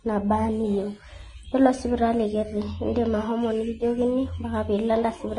nabaa eniyeu. Iyiolo sipitali kiti indim ashomo nekijokini mpaka piilo enda sipitali